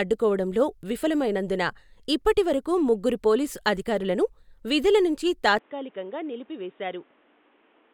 అడ్డుకోవడంలో విఫలమైనందున ఇప్పటి వరకు ముగ్గురు పోలీసు అధికారులను విధుల నుంచి తాత్కాలికంగా నిలిపివేశారు.